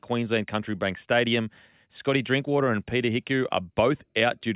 Queensland Country Bank Stadium. Scotty Drinkwater and Peter Hiku are both out due to